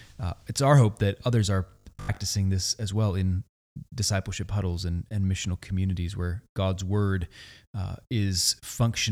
uh, it's our hope that others are practicing this as well in discipleship huddles and, and missional communities where God's word uh, is functioning